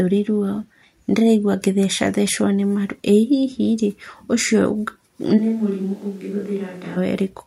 gĩthũri ruo, nĩndĩraigua ngĩthecathecwo nĩ maru. Ĩ hihi rĩ, ũcio nĩ mũrimũ ũngĩhũthĩra ndawa irĩkũ,